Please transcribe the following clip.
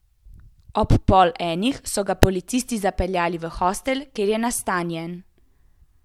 Ob pol enih so ga policisti zapeljali v hostel, kjer je nastanjen!